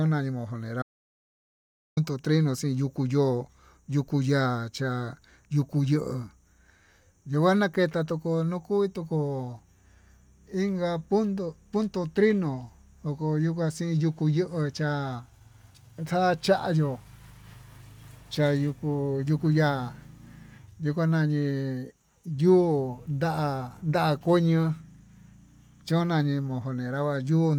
chonai monjonera puntotrino xin yuku yo'ó yuku ya'a cha'á yukuu yo'ó yukua naketa tukuu nuku toko, inka punto punto trino nuku inxa xii yukú yo'ó oxa'a xá chayó cha yuku yuku chá yukua nani yo'ó ndá ndakoño chono nani monjonerá vayun